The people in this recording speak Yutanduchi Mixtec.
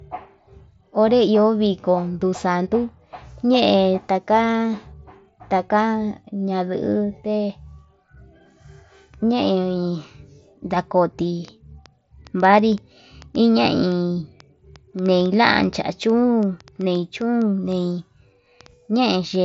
onré iho viko nduxanduu ñe'e taka taka ñandute ñei ndakoti, vanri iin yein nei lan chachún nei chún nei ñee